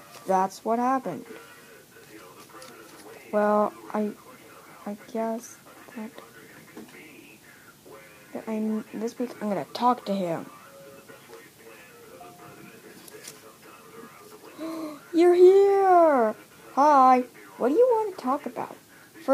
That's what happened. Well, I, I guess that, that I'm, this week I'm gonna talk to him. You're here! Hi, what do you want to talk about?